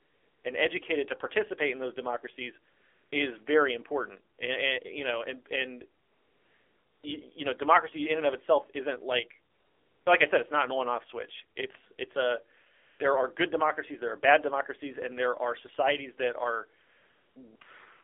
and educated to participate in those democracies is very important, and, and you know, and and you, you know, democracy in and of itself isn't like, like I said, it's not an on-off switch. It's it's a there are good democracies, there are bad democracies, and there are societies that are